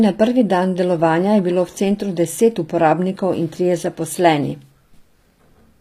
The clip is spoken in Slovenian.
na prvi dan delovanja je bilo v centru deset uporabnikov in trije zaposleni.